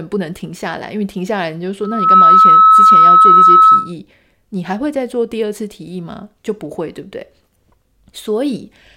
不能停下来，因为停下来你就说，那你干嘛以前之前要做这些提议，你还会再做第二次提议吗？就不会，对不对？所以